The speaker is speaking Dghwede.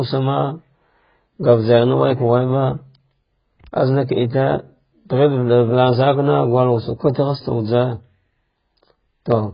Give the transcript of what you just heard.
wusana manga uajarna waikawayva, azana ka ete daghe da valana sana kana, gulwusa kurteke has wujaya to